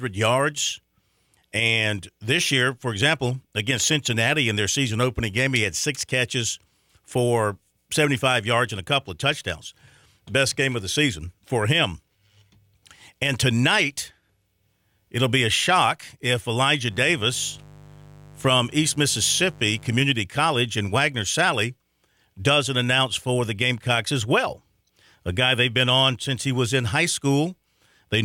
yards. And this year, for example, against Cincinnati in their season opening game, he had six catches for 75 yards and a couple of touchdowns. Best game of the season for him. And tonight, it'll be a shock if Elijah Davis from East Mississippi Community College in Wagner Sally doesn't announce for the Gamecocks as well a guy they've been on since he was in high school. They